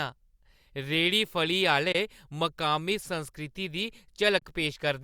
आं रेह्ड़ी-फढ़ी आह्‌ले मकामी संस्कृति दी झलक पेश करदे